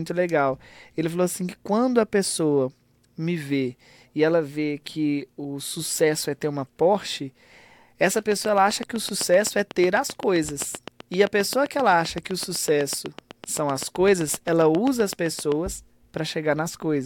muito legal. Ele falou assim que quando a pessoa me vê e ela vê que o sucesso é ter uma Porsche, essa pessoa ela acha que o sucesso é ter as coisas. E a pessoa que ela acha que o sucesso são as coisas, ela usa as pessoas para chegar nas coisas.